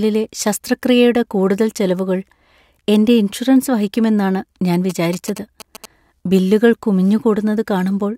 ശസ്ത്രക്രിയയുടെ കൂടുതൽ ചെലവുകൾ എന്‍റെ ഇൻഷുറൻസ് വഹിക്കുമെന്നാണ് ഞാൻ വിചാരിച്ചത് . ബില്ലുകൾ കുമിഞ്ഞുകൂടുന്നത് കാണുമ്പോൾ